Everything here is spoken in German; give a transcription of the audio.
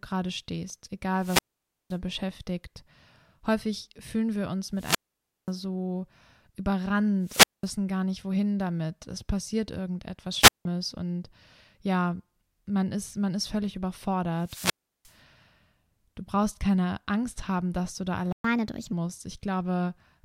gerade stehst, egal, beschäftigt, häufig fühlen wir uns so überrannt wissen gar nicht, wohin damit. Es passiert irgendetwas Schlimmes und ja, man ist, man ist völlig überfordert du brauchst keine Angst haben, dass du da alleine durch musst. Ich glaube,